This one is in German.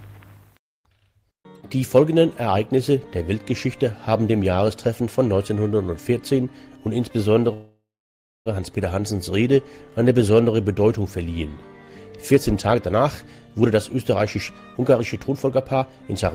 Die folgenden Ereignisse der Weltgeschichte haben dem Jahrestreffen von 1914 und insbesondere Hans-Peter Hansens Rede eine besondere Bedeutung verliehen. 14 Tage danach wurde das österreichisch-ungarische Thronfolgerpaar in